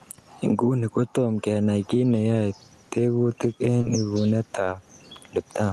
Nguni kotom kenai kiy neyoe tekutik en ibunetab lipdema.